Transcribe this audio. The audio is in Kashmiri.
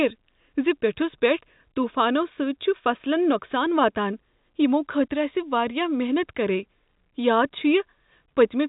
زِ پیوٚٹھُس پیٹھ طوفانو سۭتۍ چھُ فصلن نقصان واتان یمو خٲطرٕ اسہ واریاہ محنت کرییہ۔ یاد چھیہ پٔتۍمہ